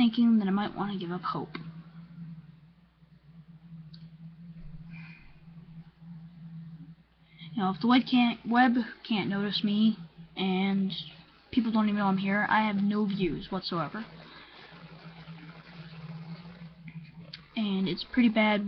thinking that I might want to give up hope. You know, if the web can't, web can't notice me, and people don't even know I'm here, I have no views whatsoever. And it's pretty bad